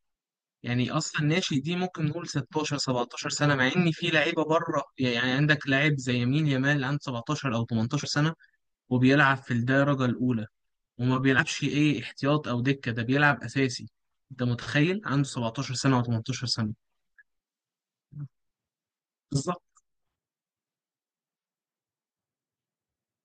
يعني اصلا ناشئ دي ممكن نقول 16 17 سنة مع ان في لعيبة بره يعني عندك لاعب زي يمين يامال عنده 17 او 18 سنة وبيلعب في الدرجة الاولى وما بيلعبش ايه احتياط او دكة ده بيلعب اساسي انت متخيل عنده 17 سنة او 18 سنة بالظبط